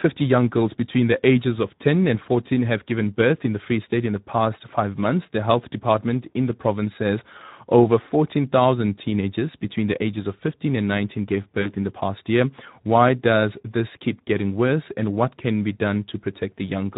young girls between the ages of 10 and 14 have given birth in the Free State in the past five months. The health department in the province says over 14,000 teenagers between the ages of 15 and 19 gave birth in the past year. Why does this keep getting worse and what can be done to protect the young